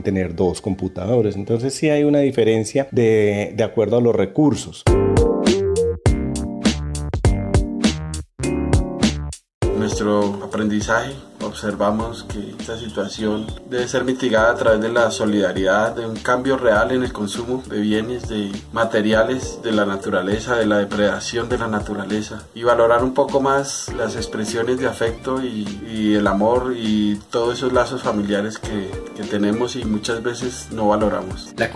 tener dos computadores. Entonces sí hay una diferencia de, de acuerdo a los recursos. nuestro aprendizaje observamos que esta situación debe ser mitigada a través de la solidaridad, de un cambio real en el consumo de bienes, de materiales de la naturaleza, de la depredación de la naturaleza y valorar un poco más las expresiones de afecto y, el amor y todos esos lazos familiares que que tenemos y muchas veces no valoramos. La